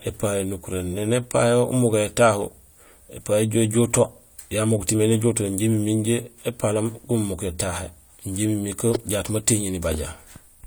épayo énukuréén. Néni épayo umugéyo tahu, épayo éjuhé éjool to, yamugutimé éni éjool to inje imimiir injé épaloom gumumuk yo tahé. Inja imimiir que jaat matéñihé nibajé.